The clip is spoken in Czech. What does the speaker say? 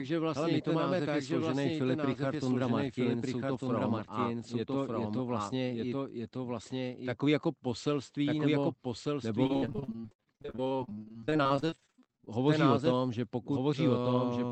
Hele, my to máme tak, že vlastně i ten název je složený Filip, Richard, Ondra, Martin, jsou to From a je to, je to vlastně i takový jako poselství nebo, nebo hm, ten název hovoří o tom, že pokud uh,